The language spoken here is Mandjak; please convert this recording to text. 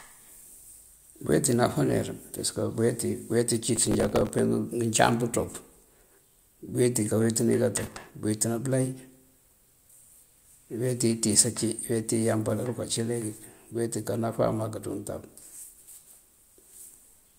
Búuweeti, búuweeti anáfánir, puwesëka búuweeti cínţ já káape ngëëncam pëënţop. Búuweeti káweetëna káto, búuweetina belay. Iweeti itíis ací, iweeti iyámpël aruka cí leegi. Búuweeti aká náfá mak ţí untab.